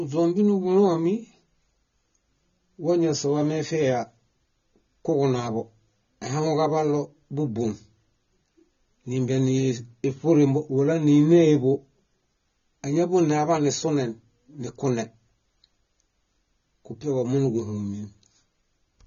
Buźũ ómbiniḃulomi, wáñasoo wamefiaya kuġunaḃo. Aihaŋuġaḃalo búbuon nímbeniṗuorembo wala níneḃo. Áñaḃone aḃaan nisunen, nikune. Kupiawa nónuġuhumin.